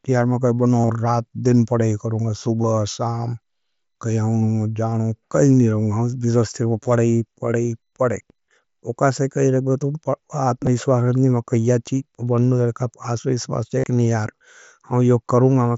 है। नमकिन मां सो रहेगा कि कैवी चीज अपना नमकिन ख़वाएगा नहीं। ज़्यादा भी ख़वाएगा अपना पेड़ भी ख़वाएगा और मिठी चीज खाने जाएगा तो ज़्यादा मिठी चीज ख़वाएगा नहीं। क्योंकि